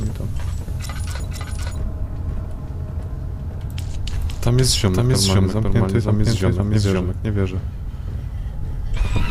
mi tam... Tam jest ziomek normalnie zamknięty, tam jest ziomek, nie wierzę.